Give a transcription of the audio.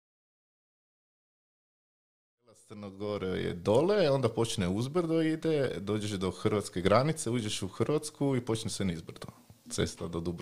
Hrvatska, ono, znači imaš granični prelaz Crnogore je dole, onda počne uzbrdo ide, dođeš do hrvatske granice, uđeš u Hrvatsku i počne se nizbrdo cesta do